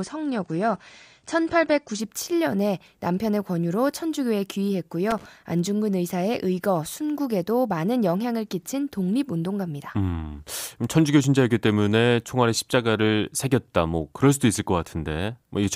조성녀고요. 1897년에 남편의 권유로 천주교에 귀의했고요. 안중근 의사의 의거, 순국에도 많은 영향을 끼친 독립운동가입니다. 음, 천주교 신자였기 때문에 총알에 십자가를 새겼다, 뭐 그럴 수도 있을 것 같은데, 뭐 이게